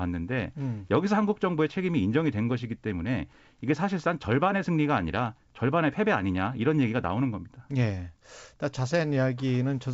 봤는데 음. 여기서 한국 정부의 책임이 인정이 된 것이기 때문에 이게 사실상 절반의 승리가 아니라 절반의 패배 아니냐 이런 얘기가 나오는 겁니다. 예. 자세한 이야기는